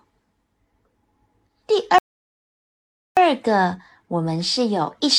第二个，我们是有一